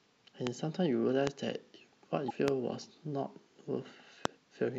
and sometime you realise that you what feared was not worth fearing